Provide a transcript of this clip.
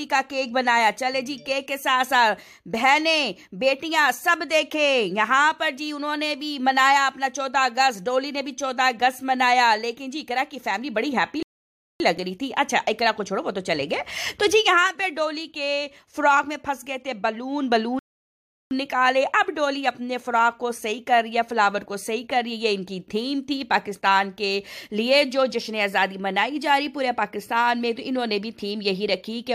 का केक बनाया चले जी केक के साथ साथ बहनें बेटियां सब देखें यहाँ पर जी उन्होंने भी मनाया अपना चौदह अगस्त डोली ने भी चौदह अगस्त मनाया लेकिन जी इकरा की फैमिली बड़ी हैप्पी लग रही थी अच्छा इकरा को छोड़ो वो तो चले गए तो जी यहाँ पर डोली के फ्रॉक में फंस गए थे बलून बलून निकाले अब डोली अपने फ्रॉक को सही कर रही है फ्लावर को सही कर रही है ये इनकी थीम थी पाकिस्तान के लिए जो जश्न आज़ादी मनाई जा रही पूरे पाकिस्तान पाकिस्तान में तो इन्होंने भी थीम यही रखी कि